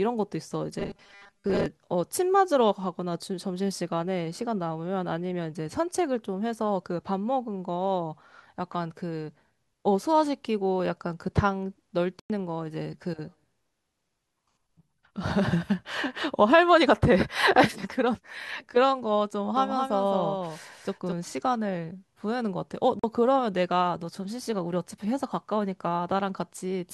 이런 것도 있어. 이제 그, 어, 침 맞으러 가거나 주, 점심시간에 시간 남으면 아니면 이제 산책을 좀 해서 그 밥 먹은 거 약간 그, 어, 소화시키고 약간 그 당 널뛰는 거 이제 그, 어, 할머니 같아. 그런, 그런 거 좀 하면서 조금 시간을 보내는 것 같아. 어, 너 그러면 내가, 너 점심시간 우리 어차피 회사 가까우니까 나랑 같이